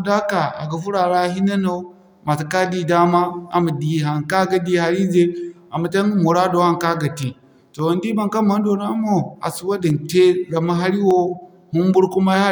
da a ka a ga furo a ra hinne no, matekaŋ a di daama, a ma di haŋkaŋ a ga di, harize a ma te ɲga muraado haŋkaŋ a ga te. Toh ni di baŋkaŋ man doona mo, a si wadin te zama hari wo, humburkumay